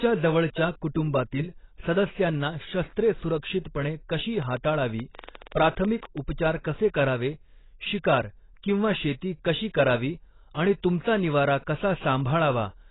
जवळच्या कुटुंबातील सदस्यांना शस्त्रे सुरक्षितपणे कशी हाताळावी, प्राथमिक उपचार कसे करावे, शिकार किंवा शेती कशी करावी आणि तुमचा निवारा कसा सांभाळावा